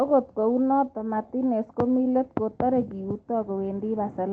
Akot kunatok, Martinez komi let kotare koiuto kowendi